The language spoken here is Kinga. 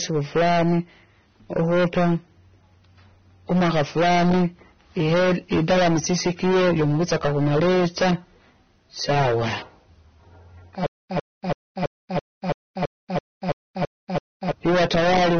isiku furani, ukuta umwaka furani, iheri indalama isisikie jomwikisa kakumalitsa, sawa! viva tayari